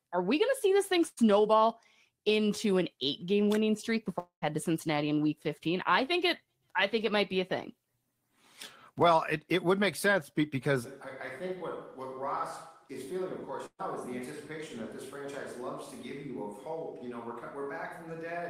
are we going to see this thing snowball into an eight game winning streak before head to Cincinnati in week 15? I think it, I think it might be a thing. Well, it, it would make sense because I, I think what, what Ross is feeling, of course, now is the anticipation that this franchise loves to give you of hope. You know, we're we're back from the dead,